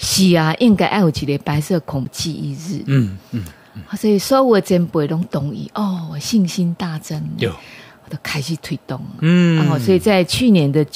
是啊，应该爱有几日白色恐记忆日。嗯嗯，所以所有嘅前辈拢同意，哦，我信心大增。有。开始推动，嗯，然后所以在去年的